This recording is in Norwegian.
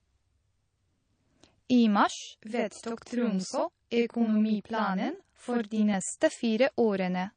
I mars vedtok Tromsø økonomiplanen for de neste fire årene.